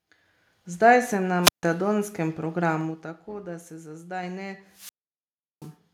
Zdaj sem na metadonskem programu, tako da se za zdaj ne